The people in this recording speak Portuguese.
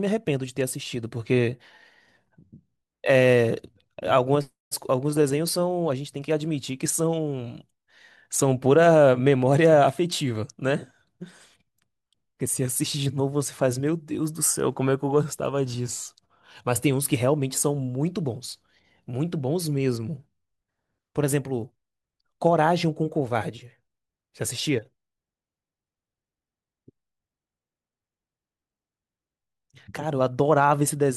me arrependo de ter assistido, porque é, algumas, alguns desenhos são, a gente tem que admitir que são, são pura memória afetiva, né? Porque se assiste de novo, você faz, meu Deus do céu, como é que eu gostava disso? Mas tem uns que realmente são muito bons. Muito bons mesmo. Por exemplo, Coragem com o Covarde. Você assistia? Cara, eu adorava esse desenho.